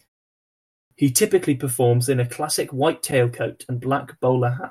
he typically performs in a classic white tailcoat and black bowler hat.